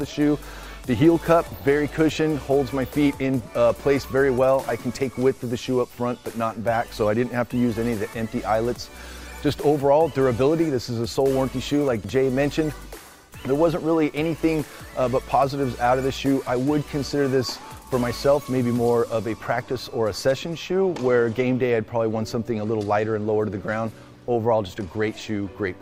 the shoe. The heel cup, very cushioned, holds my feet in uh, place very well. I can take width of the shoe up front, but not back, so I didn't have to use any of the empty eyelets. Just overall durability, this is a sole warranty shoe like Jay mentioned. There wasn't really anything uh, but positives out of the shoe. I would consider this for myself, maybe more of a practice or a session shoe, where game day I'd probably want something a little lighter and lower to the ground. Overall, just a great shoe, great